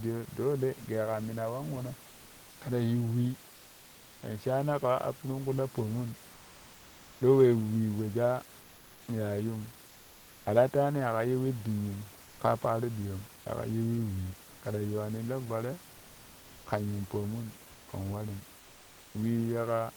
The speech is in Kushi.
ɗiyoo dole gee ka mina kan wono ke ta yiu wee kɛn shaana kaa appirin ku la pomun ɗo we wee wejaa ya yum a ta lewani yaƙo yiwi dunnim ka paaro diyoom yaƙo yiwi wee kɛ ta yiwani la vare kan yen yomun kɛn warin wee yeƙa